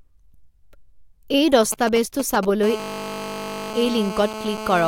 এই দষ্টাবেজটো চাবলৈ এই লিংকত ক্লিক কৰক